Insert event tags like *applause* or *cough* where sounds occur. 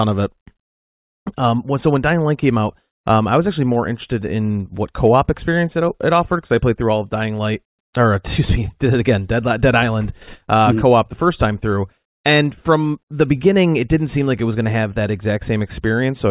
of it. Um, so when Dying Light came out, um, I was actually more interested in what co-op experience it, it offered because I played through all of Dying Light, or *laughs* excuse me, *laughs* did it again, Dead Dead Island uh, mm-hmm. co-op the first time through. And from the beginning, it didn't seem like it was going to have that exact same experience. So